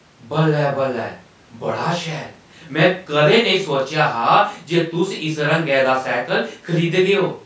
बल्लै-बल्लै, बड़ा शैल ! मैं कदें नेईं सोचेआ हा जे तुस इस रंगै दा सैह्कल खरीदगेओ।